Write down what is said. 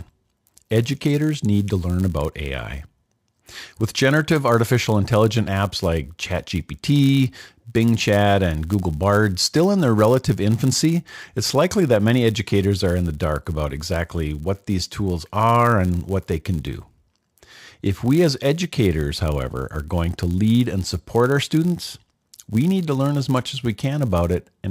educators need to learn about AI. With generative artificial intelligent apps like ChatGPT, Bing Chat, and Google Bard still in their relative infancy, it's likely that many educators are in the dark about exactly what these tools are and what they can do. If we as educators, however, are going to lead and support our students, we need to learn as much as we can about it and